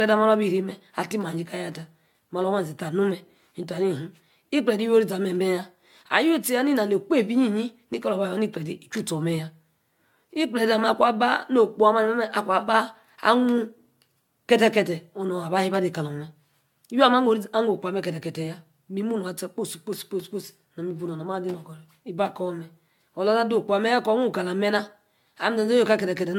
amah alooh abí rí-mmeh. atímayí kayah. tah malor-oh-wheeȝe kar anu bene. eni kaha. ni-nn-heem. ikplede iwi-orizah meh yah aywu-tíeyer. ni nano-okpebí enyi yie ikalor aba yor nu-abí ichwí utie ameh yaa. ikplede aku abah no-okpo. ameh. aku. aba keteh-ketch. onu. nua aba yeh́ bah kalor meh iwi amah anoh-okpo. keteh-ketch yaa. mí-manu atie kposi-kposí,-kposí. nami íbu no. ahh ade ibi akor meh. olor-ȝah. do-oh-okpo ameh yaa. kor noon kalam meh nah. ami zezee. ami zezee. oh-yekar keteh-keteh.